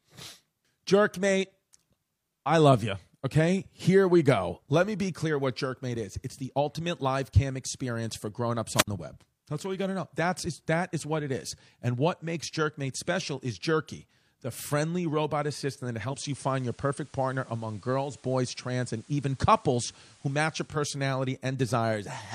Jerk, mate, I love you. Okay, here we go. Let me be clear what Jerkmate is. It's the ultimate live cam experience for grown-ups the web. That's all you got to know. That's is that is what it is. And what makes Jerkmate special is Jerky, the friendly robot assistant that helps you find your perfect partner among girls, boys, trans, and even couples who match your personality and desires. How